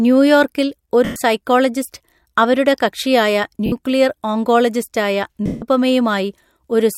ന്യൂയോർക്കിൽ ഒരു സൈക്കോളജിസ്റ്റ് അവരുടെ കക്ഷിയായ ന്യൂക്ലിയർ ഓങ്കോളജിസ്റ്റായ നിരുപമയുമായി ഒരു